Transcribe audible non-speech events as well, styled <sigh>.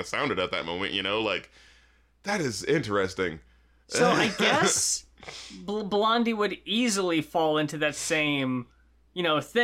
of sounded at that moment, you know? Like that is interesting. So I <laughs> guess Bl- Blondie would easily fall into that same, you know, thing.